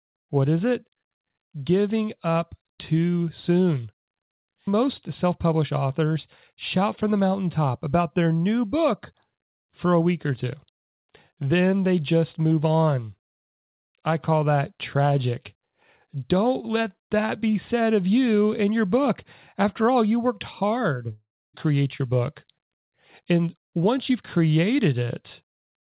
What is it? Giving up too soon. Most self published authors shout from the mountaintop about their new book for a week or two. Then they just move on. I call that tragic. Don't let that be said of you and your book. After all, you worked hard create your book. And once you've created it,